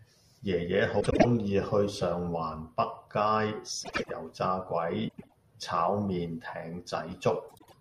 爺爺好鍾意去上環畢街食油炸鬼炒麵艇仔粥